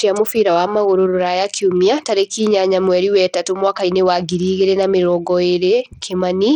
cia mũbira wa magũrũ Ruraya Kiumia tarĩ ki inyanya mweri wa ĩ tatũ mwakainĩ wa ngiri igĩ rĩ na mĩ rongo ĩ rĩ Kimani,